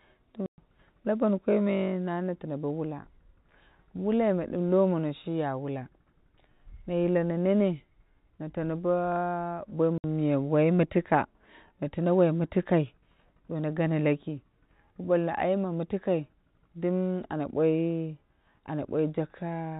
To la donkoi me na natano bo wula wulai me dum lomono shi ya wula. Na yile nenen na tano bai mi miya wai mitika. Na tano wai mitika i duwonogano laki, wu balno iyim ma mitika ana boi, ana boi jaka